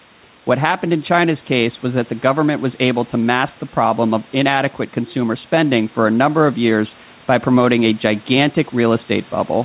What happened in China's case was that the government was able to mask the problem of inadequate consumer spending for a number of years by promoting a gigantic real estate bubble.